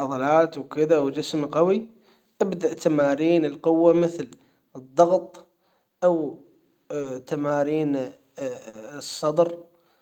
عضلات وكذا وجسم قوي ابدأ تمارين القوة مثل الضغط او تمارين الصدر